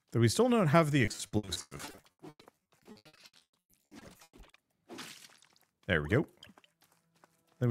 Though we still don't have the explosive. There we go. Then